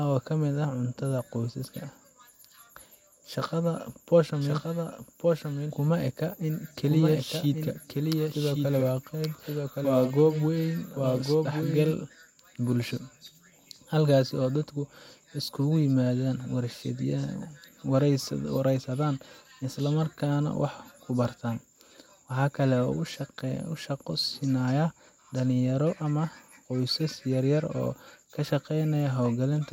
ah oo ka mid ah cuntada qoysaska. Shaqada posho mill ka kuma eka oo keliya shiidka; sidoo kale waa goob is dhexgal bulsho, halkaas oo dadku iskugu yimaadaan, waraysadaan, isla markaana wax ku bartaan. Waxaa kale oo uu shaqo siinayaa dhalinyaro ama qoysas yaryar oo ka shaqeeya hawlgalinta